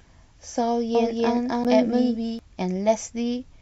Saw Ean Ang Edmund Wee and Leslie